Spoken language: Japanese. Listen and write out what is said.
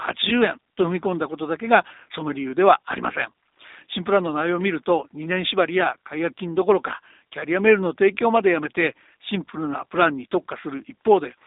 円と踏み込んだことだけがその理由ではありません。新プランの内容を見ると2年縛りや解約金どころかキャリアメールの提供までやめてシンプルなプランに特化する一方で